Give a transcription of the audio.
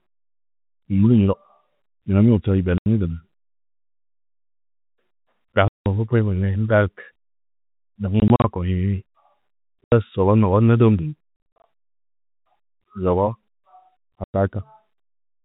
ômuri muro yunu turo yibenĩ gunna, dahu numa, dahu numma kohuĩ bes oor numma ôwonni nôdom ndini. Zogo